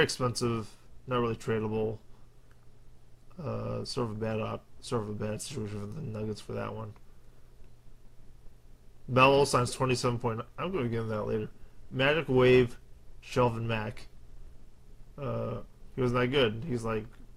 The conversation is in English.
expensive, not really tradable. Uh, sort of a bad op, sort of a bad situation for the Nuggets for that one. Bell signs 27 point. I'm going to get into that later. Magic Waive, Shelvin Mack. Uh, he was not good. He's like